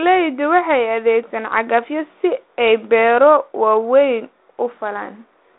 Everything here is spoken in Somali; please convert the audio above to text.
Beeraleydu waxay adeegsadaan cagafyo si ay beero waaweyn u falaan.